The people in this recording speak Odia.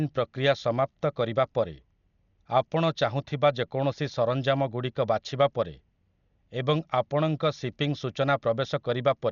ପ୍ରକ୍ରିୟା ସମାପ୍ତ କରିବା ପରେ, ଆପଣ ଚାହୁଁଥିବା ଯେକୌଣସି ସରଞ୍ଜାମ ଗୁଡ଼ିକ ବାଛିବାପରେ ଏବଂ ଆପଣଙ୍କ ସିପିଂ ସୂଚନା ପ୍ରବେଶ କରିବାପରେ,